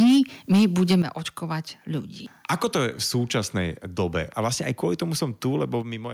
my budeme očkovať ľudí. Ako to je v súčasnej dobe? A vlastne aj kvôli tomu som tu tu, lebo mi moja